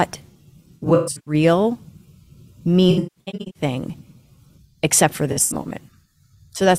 was real means anything except for this moment. So that's